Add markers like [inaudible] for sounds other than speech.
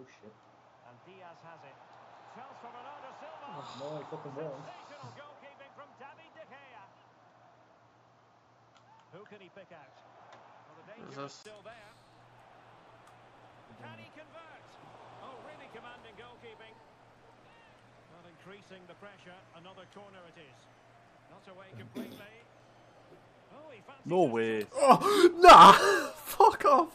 Oh shit. And Diaz has it. Chance for Bernardo Silva. Oh, no, I fucking won. goalkeeping from David De Gea. Who can he pick out? Well, the danger is, is still there. Can he convert? Oh, really commanding goalkeeping. Not increasing the pressure. Another corner it is. Not away completely. [clears throat] Oh, no way. Oh, [laughs] nah! [laughs] Fuck off!